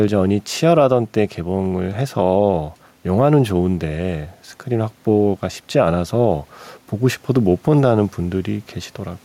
치열하던 때 개봉을 해서 영화는 좋은데 스크린 확보가 쉽지 않아서 보고 싶어도 못 본다는 분들이 계시더라고요.